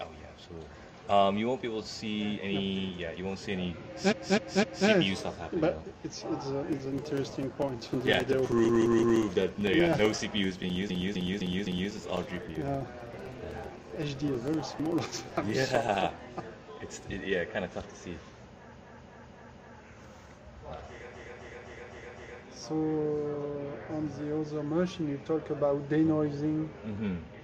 yeah, so Um, you won't be able to see any. Yeah, you won't see any CPU yeah, stuff happening. But though. it's it's, a, uh, it's an interesting point. In yeah, video. to prove that no, yeah. no CPU is being used. It's all GPU. Yeah. yeah. HD is very small. yeah, it's it, yeah, kind of tough to see. So on the other machine, you talk about denoising mm -hmm.